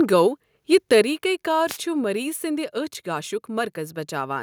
گو، یہِ طٔریٖقہِ کار چُھ مٔریٖض سندِ أچھ گاشٗك مركز بچاوان